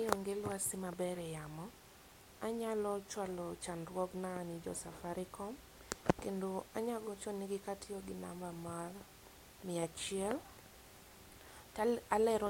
ong'e lwasi maber e yamo anyalo chwalo chandruogna ne jo safaricom kendo anyalo gocho ne gi katiyo gi namba mar mia achiel talero